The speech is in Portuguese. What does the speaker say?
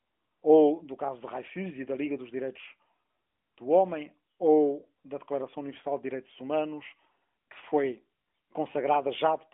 ou do caso de Raifus e da Liga dos Direitos do Homem, ou da Declaração Universal de Direitos Humanos, que foi consagrada já